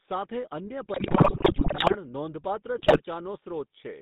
સાથે અન્ય પરિબળોનું જોડાણ નોંધપાત્ર ચર્ચાનો સ્રોત છે.